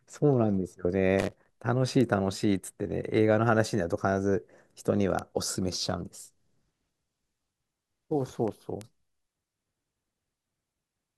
そうなんですよね。楽しい、楽しいっつってね、映画の話になると必ず人にはお勧めしちゃうんです。そうそうそう。